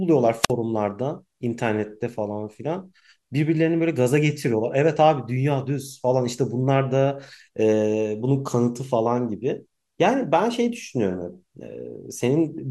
buluyorlar forumlarda, internette falan filan. Birbirlerini böyle gaza getiriyorlar. Evet abi dünya düz falan işte bunlar da e, bunun kanıtı falan gibi. Yani ben şey düşünüyorum. e, senin